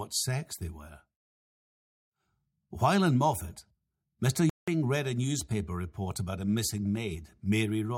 what sex they were. While in Moffat, Mr. Ewing read a newspaper report about a missing maid, Mary